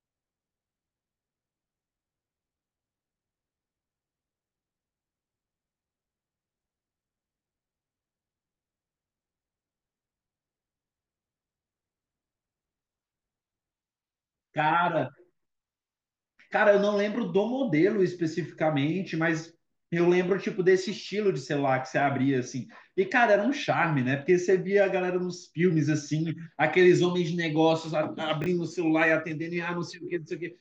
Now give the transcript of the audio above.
Cara, Cara, eu não lembro do modelo especificamente, mas eu lembro, tipo, desse estilo de celular que você abria, assim. E, cara, era um charme, né? Porque você via a galera nos filmes, assim, aqueles homens de negócios a- abrindo o celular e atendendo, e ah, não sei o quê, não sei o quê.